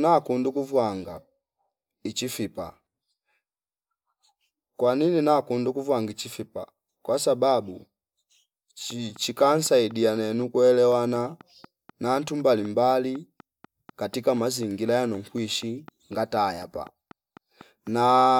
na kundu kuvwanga ichi fipa kwani na kundu kuvwanga ichi fipa kwa sababu chi- chikansaidia nenu kuelewana nantu mbali mbali katika mazingila yano kuishi ngata yapa na